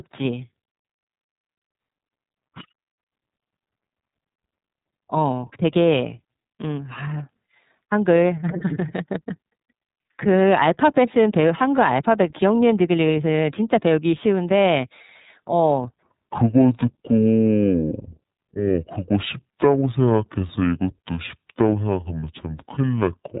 어렵지. 어, 되게, 음, 아, 한글. 그 알파벳은 배우, 한글 알파벳 기억니은 디귿은 진짜 배우기 쉬운데, 어, 그거 듣고, 어, 그거 쉽다고 생각해서 이것도 쉽다고 생각하면 좀 큰일 날 것